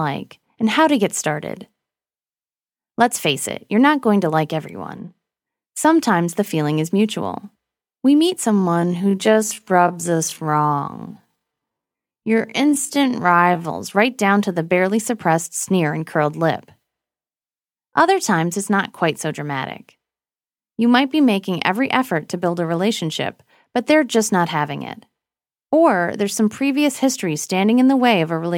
like, and how to get started. Let's face it, you're not going to like everyone. Sometimes the feeling is mutual. We meet someone who just rubs us wrong. Your instant rivals, right down to the barely suppressed sneer and curled lip. Other times, it's not quite so dramatic. You might be making every effort to build a relationship, but they're just not having it. Or there's some previous history standing in the way of a